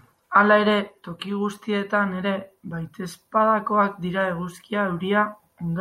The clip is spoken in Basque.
Hala ere, toki guztietan ere baitezpadakoak dira eguzkia, euria,